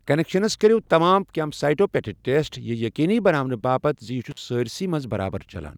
Connections كٔرو تمام camp سایٹو پیٹھٕ ٹیسٹ یہِ ییٚقینی بناونہٕ باپتھ زِ یہِ چھ سٲرۍسٕے منز برابر چلان۔